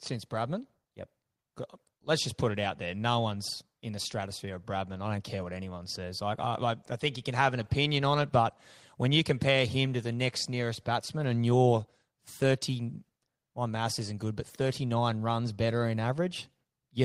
since Bradman? Yep. Let's just put it out there. No one's in the stratosphere of Bradman. I don't care what anyone says. Like I, I think you can have an opinion on it, but when you compare him to the next nearest batsman, and you're thirty, my maths isn't good, but thirty nine runs better in average you're